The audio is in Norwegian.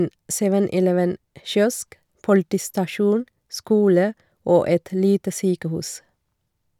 en 7-eleven kiosk, politistasjon, skole og et lite sykehus.